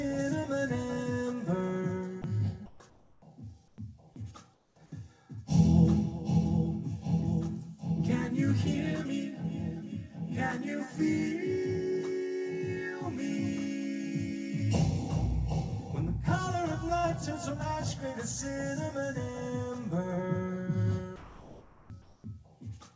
cinnamon amber. Can you hear me? Can you feel me? When the color of night turns from ash gray to cinnamon amber.